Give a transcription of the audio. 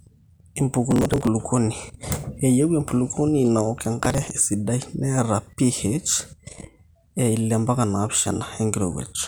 impukunot enkulukuoni; eyie enkulukuoni naok enkare esidai neeta PH:6.0-7.0 enkirowuaj